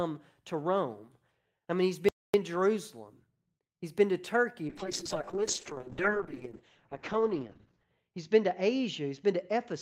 come to Rome, I mean, he's been Jerusalem. He's been to Turkey, places like Lystra and Derbe and Iconium. He's been to Asia. He's been to